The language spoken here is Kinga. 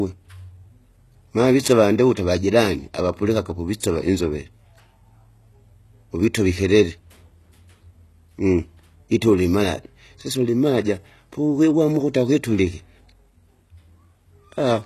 maa vise vandeute vajirani avapulikake puvisova inzovere, uvitove ikelele itole imaraja, sasa ulimaraja po gwigwamua ukuti aukitulike